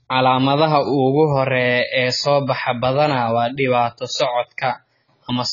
Calaamadaha ugu horreeya ee soo baxa badanaa waa dhibaato socodka, ama